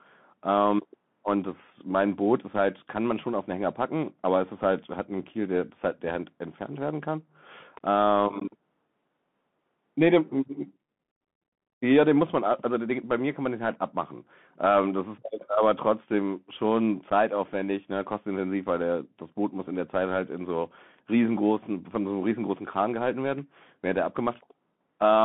Ähm, und das, mein Boot ist halt, kann man schon auf einen Hänger packen, aber es ist halt, hat einen Kiel, der, das halt, der halt entfernt werden kann. Ähm, nee, den, ja, den muss man, ab- also den, bei mir kann man den halt abmachen. Ähm, das ist halt aber trotzdem schon zeitaufwendig, ne, kostenintensiv, weil der, das Boot muss in der Zeit halt in so riesengroßen, von so einem riesengroßen Kran gehalten werden, während er abgemacht ähm,